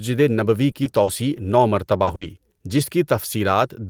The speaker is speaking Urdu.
نبوی کی توسیع نو مرتبہ ہوئی جس کی تفصیلات